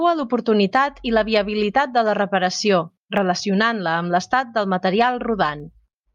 l'oportunitat i la viabilitat de la reparació, relacionant-la amb l'estat del material rodant.